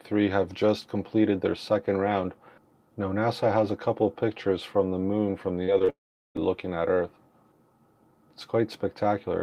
have just completed their second round. Now, NASA has a couple pictures from the moon from the other looking at Earth. It's quite spectacular.